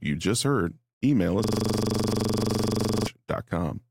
you just heard, email us sfchurch.com.